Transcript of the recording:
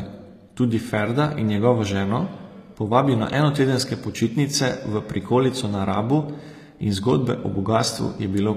tudi Ferda in njegovo ženo, povabil na enotedenske počitnice v prikolico na Rabu in zgodbe o bogastvu je bilo